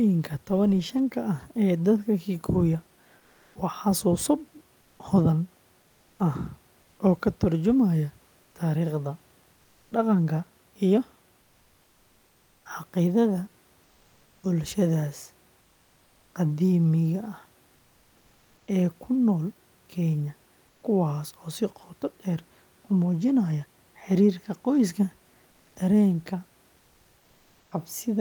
tawan iyo shaanka ah ee dadka Gikuyu waa xusuuso hodan ah oo ka turjumaya taariikhda, dhaqanka, iyo caqiidada bulshadaas qadiimiga ah ee ku nool Kenya, kuwaas oo si qoto dheer u muujinaya xiriirka qoyska, dareenka cabsida